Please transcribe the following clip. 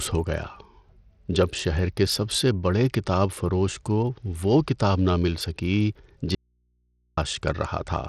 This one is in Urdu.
ہو گیا جب شہر کے سب سے بڑے کتاب فروش کو وہ کتاب نہ مل سکی جس تلاش کر رہا تھا۔